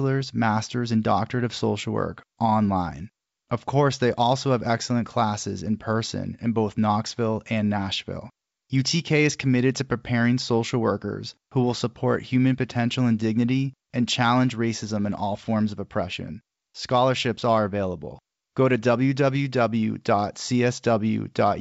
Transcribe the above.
master's, and doctorate of social work online. Of course, they also have excellent classes in person in both Knoxville and Nashville. UTK is committed to preparing social workers who will support human potential and dignity and challenge racism and all forms of oppression. Scholarships are available. Go to www.csw.utk.edu